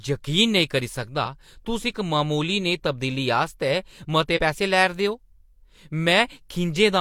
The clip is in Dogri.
जकीन नेईं करी सकदा, तुस इक ममूली नेही तब्दीली आस्तै मते पैसे लै 'रदे ओ। में खिंझे